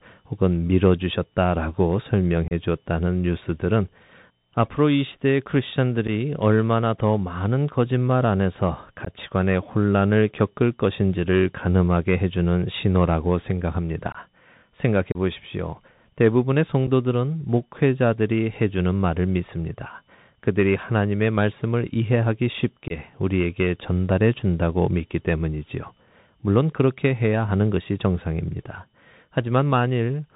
혹은 밀어주셨다라고 설명해 주었다는 뉴스들은 앞으로 이 시대의 크리스천들이 얼마나 더 많은 거짓말 안에서 가치관의 혼란을 겪을 것인지를 가늠하게 해주는 신호라고 생각합니다. 생각해 보십시오. 대부분의 성도들은 목회자들이 해주는 말을 믿습니다. 그들이 하나님의 말씀을 이해하기 쉽게 우리에게 전달해 준다고 믿기 때문이지요. 물론 그렇게 해야 하는 것이 정상입니다. 하지만 만일